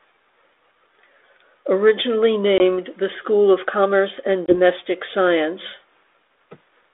Originally named the "School of Commerce and Domestic Science".